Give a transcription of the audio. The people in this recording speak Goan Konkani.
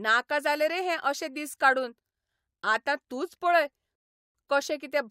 नाका जाले रे हे अशे दीस काडून. आतां तूच पळय कशें कितें